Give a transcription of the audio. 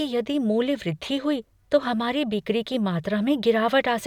यदि मूल्य वृद्धि हुई तो हमारी बिक्री की मात्रा में गिरावट आ